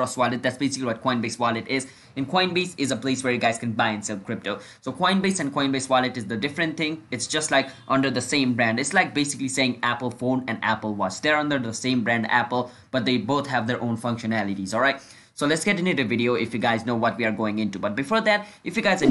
Trust Wallet, that's basically what Coinbase Wallet is. And Coinbase is a place where you guys can buy and sell crypto. So Coinbase and Coinbase Wallet is the different thing. It's just like under the same brand. It's like basically saying Apple phone and Apple watch. They're under the same brand Apple, but they both have their own functionalities, all right? So let's get into the video if you guys know what we are going into. But before that, if you guys are